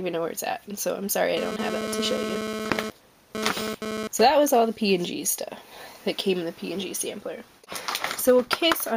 even know where it's at, and so I'm sorry I don't have that to show you. So that was all the P&G stuff that came in the P&G sampler. So a Kiss on